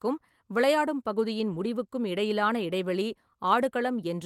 விளையாடும் பகுதியின் முடிவுக்கும் இடையிலான இடைவெளி "ஆடுகளம்" என்று